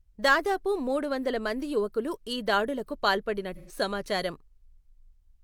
దాదాపు మూడు వందల మంది యువకులు ఈ దాడులకు పాల్పడినట్లు సమాచారం.